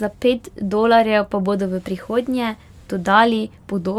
za pet dolarjev pa bodo v prihodnje dodali podobe